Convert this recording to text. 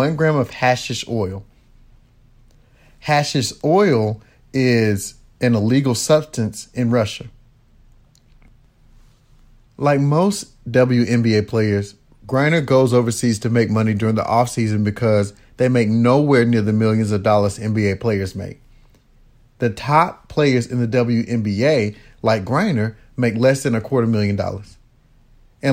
one gram of hashish oil hashish oil is an illegal substance in Russia. Like most WNBA players, Griner goes overseas to make money during the offseason because they make nowhere near the millions of dollars NBA players make. The top players in the WNBA, like Griner, make less than a quarter million dollars. And